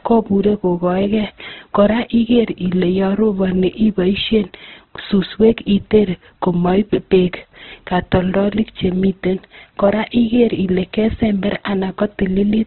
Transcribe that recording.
kobure kokoe gee Koraa iker Ile yon roponi iboishen suswek iter komoib beek katoldolik chemiten. Koraa iker Ile kesember anan kotililit